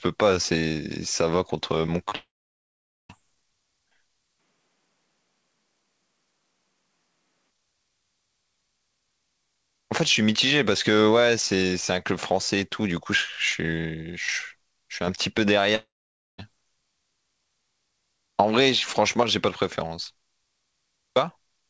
peux pas, c'est ça va contre mon club hein. En fait, je suis mitigé parce que ouais, c'est c'est un club français et tout. Du coup, je, je suis je, je suis un petit peu derrière, en vrai, je- franchement, j'ai pas de préférence. Pas?